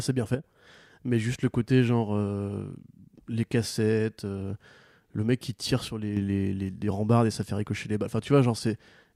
c'est bien fait. Mais juste le côté genre euh, les cassettes, euh, le mec qui tire sur les, les, les, rambardes et ça fait ricocher les balles. Enfin, tu vois, genre c'est.